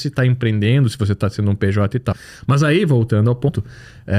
está empreendendo, se você está sendo um PJ e tal. Mas aí, voltando ao ponto,